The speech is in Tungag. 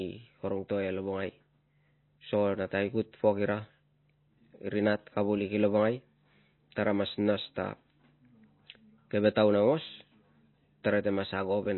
karung to e lovongai. So nate akut pok ina ri nat a kavulik ilovongai ta ra mas nas ta keve taun aungas tara tara te mas ngo